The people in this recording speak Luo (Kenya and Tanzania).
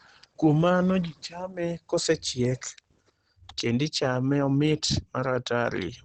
Kuom mano ji chame kosechiek, kendo ichame, omit mar atari kendo